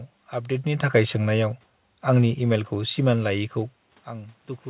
आपडेटनि थाखाय सोंनायाव आंनि इमेलखौ सिमान लायैखौ आं दुखु